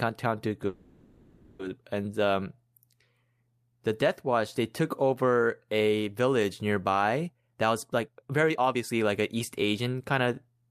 count, count dooku and um the Death Watch, they took over a village nearby that was like very obviously like an East Asian kind of